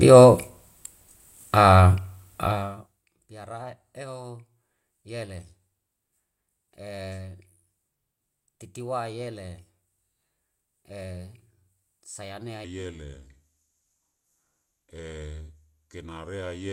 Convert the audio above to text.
Sapio tia rahe eho yele titiwa yele saya nea yele kena rea